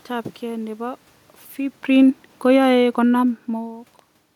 gee che bo Fibrin koae koyam mook.